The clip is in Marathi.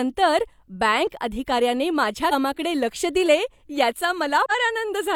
बँक अधिकाऱ्याने माझ्या कामाकडे लक्ष दिले याचा मला फार आनंद